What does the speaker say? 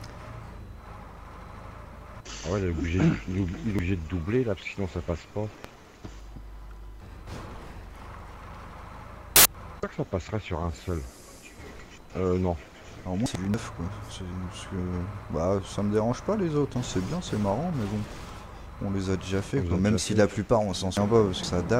Ah il est, obligé, de doubler là, parce que sinon ça passe pas. crois que ça passerait sur un seul. Euh, non. au moins neuf quoi. bah, ça me dérange pas les autres, hein. c'est bien, c'est marrant, mais bon. On les a déjà fait, même si la plupart on s'en ça